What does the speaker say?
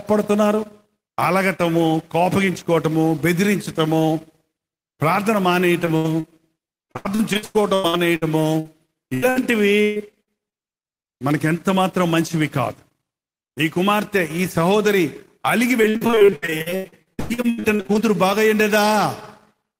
కోప్పడుతున్నారు అలగటము కోపగించుకోవటము బెదిరించటము ప్రార్థన మానేయటము ప్రార్థన చేసుకోవటం మానేయటము ఇలాంటివి ఎంత మాత్రం మంచివి కాదు ఈ కుమార్తె ఈ సహోదరి అలిగి వెళ్ళిపోయి ఉంటే దెయ్యం పట్టిన కూతురు బాగా ఉండేదా